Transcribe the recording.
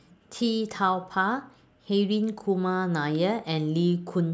Tee Tua Ba Hri Kumar Nair and Lee Khoon